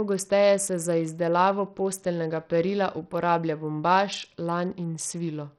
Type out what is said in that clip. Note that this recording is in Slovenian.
Najpogosteje se za izdelavo posteljnega perila uporablja bombaž, lan, in svilo.